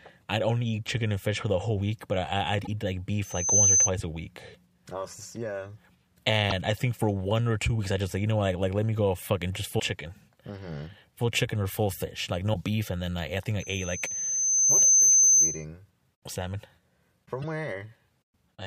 I'd only eat chicken and fish for the whole week, but I, would eat like beef like once or twice a week. Oh, yeah. And I think for one or two weeks, I just like you know what, like, like let me go fucking just full chicken, mm-hmm. full chicken or full fish, like no beef, and then I, I think I ate like. What fish were you eating? Salmon. From where? I